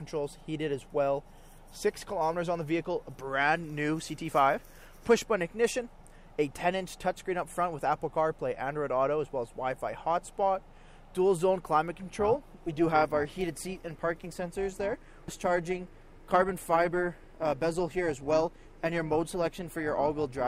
controls, heated as well, six kilometers on the vehicle, brand new CT5. Push button ignition, a 10 inch touchscreen up front with Apple CarPlay, Android Auto, as well as Wi Fi hotspot, dual zone climate control. We do have our heated seat and parking sensors there, charging, carbon fiber uh, bezel here as well, and your mode selection for your all wheel drive